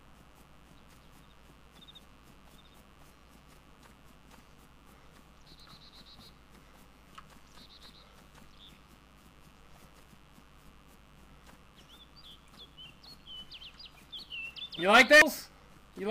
You like that, Nipples? You